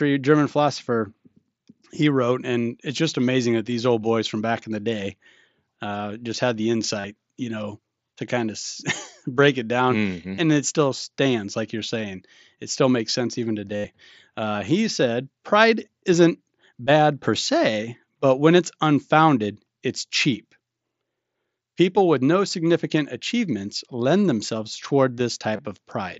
German philosopher, he wrote, and it's just amazing that these old boys from back in the day uh, just had the insight you know, to kind of break it down. Mm-hmm. And it still stands, like you're saying. It still makes sense even today. Uh, he said, Pride isn't bad per se, but when it's unfounded, it's cheap. People with no significant achievements lend themselves toward this type of pride.